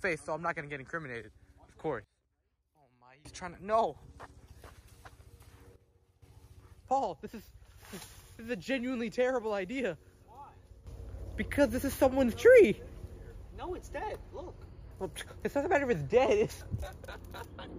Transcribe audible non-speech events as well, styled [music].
face, so I'm not gonna get incriminated. Of course. Oh my, he's trying to, no. Paul, this is, this is a genuinely terrible idea. Why? Because this is someone's tree. No, it's dead, look. Well, it's not a matter if it's dead, it's... [laughs]